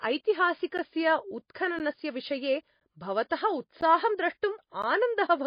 ऐतिहासिकस्य उत्खननस्य विषये भवतः उत्साहं द्रष्टुम् आनन्दः